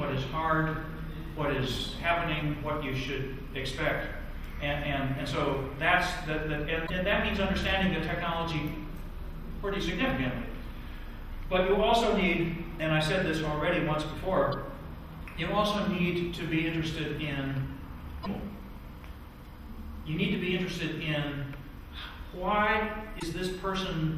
what is hard, what is happening, what you should expect. And, and, and so that's the, the and, and that means understanding the technology pretty significantly. But you also need, and I said this already once before, you also need to be interested in people. You need to be interested in why is this person